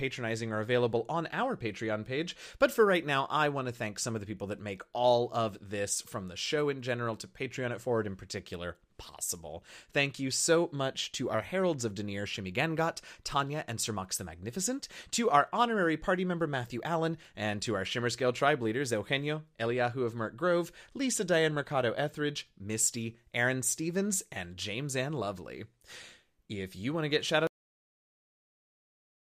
patronizing are available on our Patreon page. But for right now, I want to thank some of the people that make all of this, from the show in general to Patreon at Forward in particular possible. Thank you so much to our heralds of Denier Shimigangot, Tanya and Sir Mox the Magnificent, to our honorary party member Matthew Allen, and to our Shimmerscale tribe leaders Eugenio, Eliahu of Mert Grove, Lisa Diane Mercado Etheridge, Misty, Aaron Stevens, and James Ann Lovely. If you want to get shoutouts